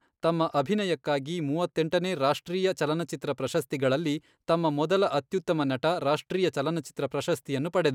ತಮ್ಮ ಅಭಿನಯಕ್ಕಾಗಿ ಮೂವತ್ತೆಂಟನೇ ರಾಷ್ಟ್ರೀಯ ಚಲನಚಿತ್ರ ಪ್ರಶಸ್ತಿಗಳಲ್ಲಿ ತಮ್ಮ ಮೊದಲ ಅತ್ಯುತ್ತಮ ನಟ ರಾಷ್ಟ್ರೀಯ ಚಲನಚಿತ್ರ ಪ್ರಶಸ್ತಿಯನ್ನು ಪಡೆದರು.